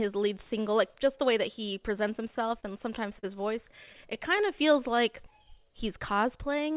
his lead single, like just the way that he presents himself and sometimes his voice, it kind of feels like he's cosplaying